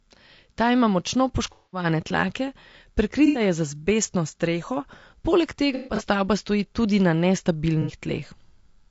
Ta ima močno poškodovane tlake, prekrita je z azbestno streho, poleg tega pa stavba stoji tudi na nestabilnih tleh.